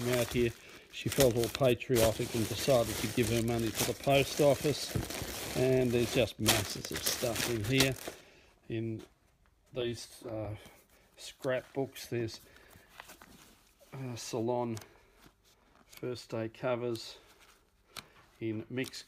out here, she felt all patriotic and decided to give her money to the post office. And there's just masses of stuff in here in these uh, scrapbooks. There's uh, Ceylon first day covers in mixed